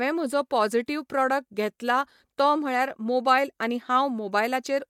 म्हजो positive product घेतला तो म्हळ्यार मोबायल आनी हांव मोबायलाचेर